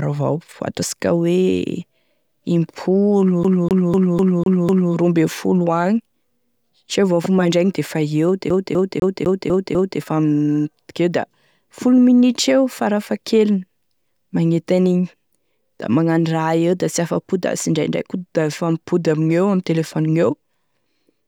avao fa ataosika hoe impolo roa ambe folo agny, satria vo mifoha mandraigny defa eo de efa akeo da folo minitry eo farafahakeliny magnety an'igny, da magnano raha eo da tsy afa-po da tsindraindray koa da efa mipody amigneo ame téléphone gneo,